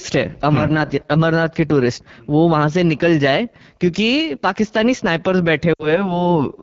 है हम्म। अमरनाथ अमरनाथ के टूरिस्ट वो वहाँ से निकल जाए क्योंकि पाकिस्तानी स्नाइपर्स बैठे वो